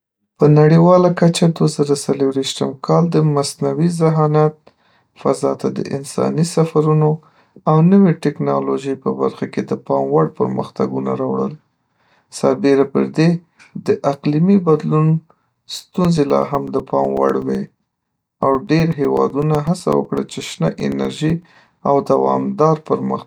په نړیواله کچه دوره څلورویشتم کال د مصنوعي ذهانت، فضا ته د انساني سفرونو، او نوې ټکنالوژۍ په برخو کې د پام وړ پرمختګونه راوړل. سربېره پر دې، د اقلیمي بدلون ستونزې لا هم د پام وړ وې، او ډېر هېوادونه هڅه وکړه چې شنه انرژي او دوامدار پرمختګ